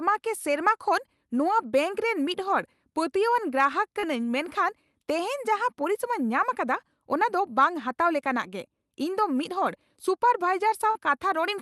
ᱠᱮ ᱥᱮᱨᱢᱟ ᱠᱷᱚᱱ ᱱᱚᱣᱟ ᱵᱮᱝᱠ ᱨᱮᱱ ᱢᱤᱫ ᱦᱚᱲ ᱯᱟᱹᱛᱭᱟᱹᱣᱟᱱ ᱜᱨᱟᱦᱟᱠ ᱠᱟᱹᱱᱟᱹᱧ ᱢᱮᱱᱠᱷᱟᱱ ᱛᱮᱦᱮᱧ ᱡᱟᱦᱟ ᱯᱚᱨᱤᱥᱮᱵᱟᱧ ᱧᱟᱢ ᱟᱠᱟᱫᱟ ᱚᱱᱟ ᱫᱚ ᱵᱟᱝ ᱦᱟᱛᱟᱣ ᱞᱮᱠᱟᱱᱟᱜ ᱜᱮ ᱾ ᱤᱧ ᱫᱚ ᱢᱤᱫ ᱦᱚᱲ ᱥᱩᱯᱟᱨ ᱵᱷᱟᱭᱥᱟᱨ ᱥᱟᱣ ᱠᱟᱛᱷᱟ ᱨᱚᱲᱤᱧ